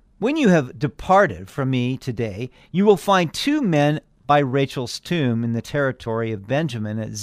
When you have departed from me today, you will find two men by Rachel's tomb in the territory of Benjamin at